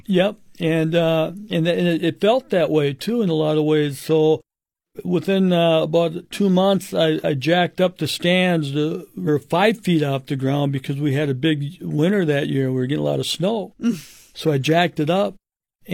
Yep, and uh, and, and it felt that way too in a lot of ways. So within uh, about two months, I, I jacked up the stands to were five feet off the ground because we had a big winter that year. We were getting a lot of snow. Mm. so I jacked it up,